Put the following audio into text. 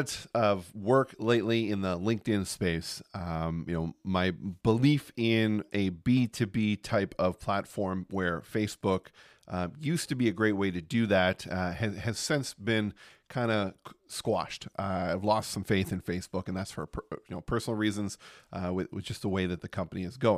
of, of work lately in the LinkedIn space. Um, you know, my belief in a B2B type of platform where Facebook uh, used to be a great way to do that, uh, has, has, since been kind of squashed. Uh, I've lost some faith in Facebook, and that's for you know personal reasons, uh, with, with, just the way that the company is going.